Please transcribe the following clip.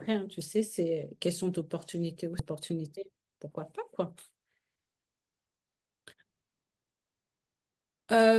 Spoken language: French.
hein, tu sais, c'est question d'opportunité aussi. l'opportunité, pourquoi pas, quoi. Euh,